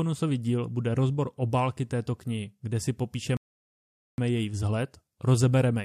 bonusový díl bude rozbor obálky této knihy, kde si popíšeme její vzhled, rozebereme